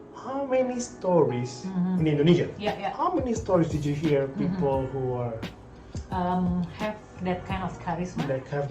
how many stories mm-hmm. in Indonesia? Yeah, yeah. How many stories did you hear mm-hmm. people who are um, have that kind of charisma that have